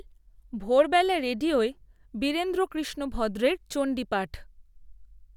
ভোরবেলা রেডিওয় বীরেন্দ্রকৃষ্ণ ভদ্রের চণ্ডীপাঠ